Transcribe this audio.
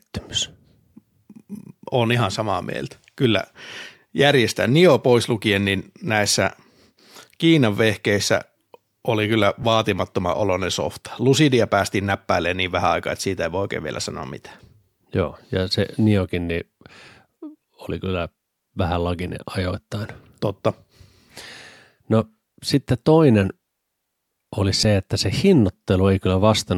pettymys. On ihan samaa mieltä kyllä järjestää. Nio pois lukien, niin näissä Kiinan vehkeissä oli kyllä vaatimattoman oloinen softa. Lucidia päästiin näppäilemään niin vähän aikaa, että siitä ei voi oikein vielä sanoa mitään. Joo, ja se Niokin niin oli kyllä vähän laginen ajoittain. Totta. No sitten toinen oli se, että se hinnoittelu ei kyllä vastannut